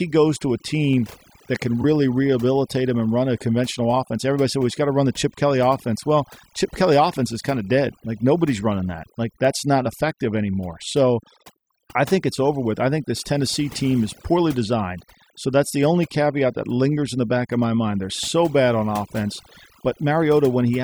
he goes to a team that can really rehabilitate him and run a conventional offense. Everybody said, well, he's got to run the Chip Kelly offense. Well, Chip Kelly offense is kind of dead. Like nobody's running that. Like that's not effective anymore. So I think it's over with. I think this Tennessee team is poorly designed. So that's the only caveat that lingers in the back of my mind. They're so bad on offense, but Mariota, when he